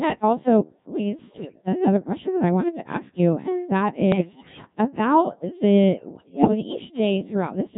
that also leads to another question that I wanted to ask you. And that is about the, you know, in each day throughout this